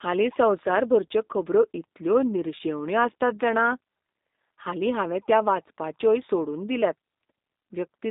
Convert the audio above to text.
हालीं संवसारभरच्यो खबरो इतल्यो निरशेवण्यो आसतात जाणा, हालीं हांवें त्या वाचपाच्योय सोडून दिल्यात. व्यक्ती